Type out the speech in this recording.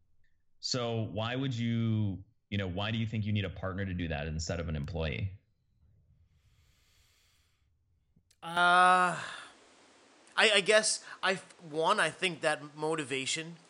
So why would you, you know, why do you think you need a partner to do that instead of an employee? Uh I, I guess I one I think that motivation